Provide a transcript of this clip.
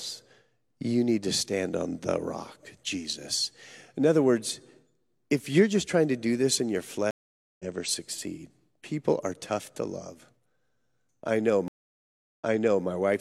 you need to stand on the rock, Jesus. In other words, if you're just trying to do this in your flesh, never succeed. People are tough to love. I know my wife